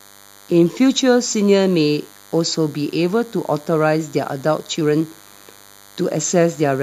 in future seniors may also be able to authorise their adult children to access their